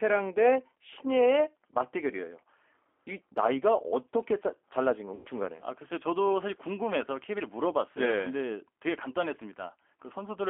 베테랑 대 신예의 맞대결이에요. 이 나이가 어떻게 짜, 잘라진 건가요 중간에? 아 글쎄요 저도 사실 궁금해서 KB를 물어봤어요. 네. 근데 되게 간단했습니다. 그 선수들을